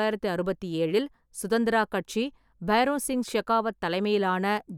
தொள்ளாயிரத்து அறுபத்து ஏழில் சுதந்திரா கட்சி பைரோன் சிங் ஷெகாவத் தலைமையிலான